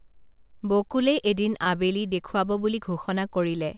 বকুলে এদিন আবেলি দেখুৱাব বুলি ঘোষণা কৰিলে